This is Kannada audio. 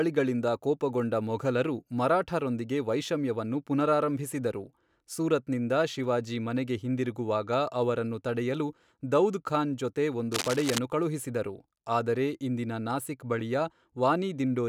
ಮರುದಾಳಿಗಳಿಂದ ಕೋಪಗೊಂಡ ಮೊಘಲರು ಮರಾಠರೊಂದಿಗೆ ವೈಷಮ್ಯವನ್ನು ಪುನರಾರಂಭಿಸಿದರು, ಸೂರತ್ನಿಂದ ಶಿವಾಜಿ ಮನೆಗೆ ಹಿಂದಿರುಗುವಾಗ ಅವರನ್ನು ತಡೆಯಲು ದೌದ್ ಖಾನ್ ಜೊತೆ ಒಂದು ಪಡೆಯನ್ನು ಕಳುಹಿಸಿದರು, ಆದರೆ ಇಂದಿನ ನಾಸಿಕ್ ಬಳಿಯ ವಾನಿ ದಿಂಡೋರಿ